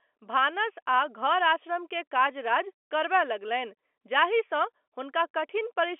भानस आ घर आश्रम के काज राज करयबा लगलनि जाहिसँ, हुनका कठिन